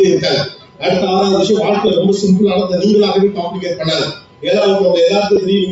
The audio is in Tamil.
இருக்காங்க அடுத்த ஆறாவது விஷயம் வாழ்க்கை ரொம்ப சிம்பிளானதை நீங்களாகவே காம்ப்ளிகேட் பண்ணாது ஏன்னா அவங்க எல்லாருக்கும் தெரியுவீங்களே